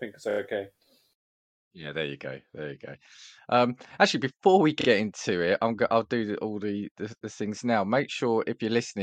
think it's okay. Yeah, there you go. There you go. Um, actually, before we get into it, I'm go- I'll do the, all the, the, the things now. Make sure if you're listening